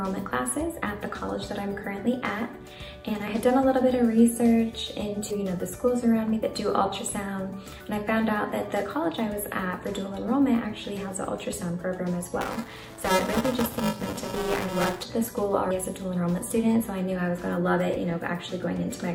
enrollment classes at the college that I'm currently at. And I had done a little bit of research into you know, the schools around me that do ultrasound. And I found out that the college I was at for dual enrollment actually has an ultrasound program as well. So it really just seems meant to be. I loved the school already as a dual enrollment student, so I knew I was gonna love it, you know, actually going into my